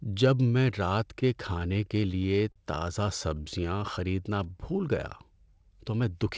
جب میں رات کے کھانے کے لیے تازہ سبزیاں خریدنا بھول گیا تو میں دکھی